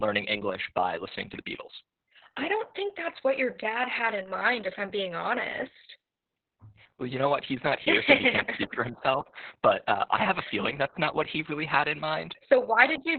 learning English by listening to the Beatles. I don't think that's what your dad had in mind, if I'm being honest well, you know what? He's not here, so he can't speak for himself. But uh, I have a feeling that's not what he really had in mind. So, why did you